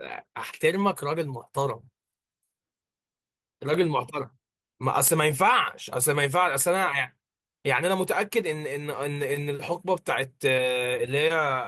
احترمك راجل محترم راجل محترم ما اصل ما ينفعش اصل ما ينفعش اصل انا يع- يعني انا متاكد ان ان ان ان الحقبه بتاعت آه، اللي هي